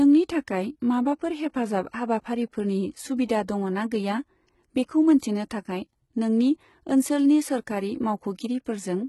नोंनि थाखाय माबाफोर हेफाजाब हाबाफारिफोरनि सुबिदा दङ' ना गैया, बेखौ मोनथिनो थाखाय नोंनि ओनसोलनि सोरखारि मावख'गिरिफोरजों